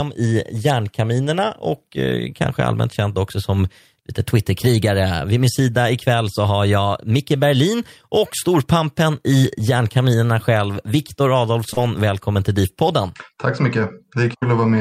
i Järnkaminerna och eh, kanske allmänt känd också som lite Twitterkrigare. Vid min sida ikväll så har jag Micke Berlin och storpampen i Järnkaminerna själv, Viktor Adolfsson. Välkommen till DIF-podden. Tack så mycket. Det är kul att vara med